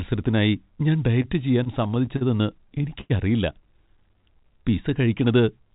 മത്സരത്തിനായി ഞാൻ ഡയറ്റ് ചെയ്യാൻ സമ്മതിച്ചതെന്ന് എനിക്കറിയില്ല. പിസ്സ കഴിക്കണത്